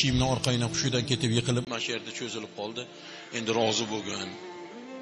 ketishingni orqangdan hushidan ketib yiqilib mana shu yerda cho'zilib qoldi endi rozi bo'lgin